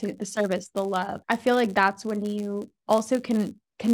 the service, the love, I feel like that's when you also can connect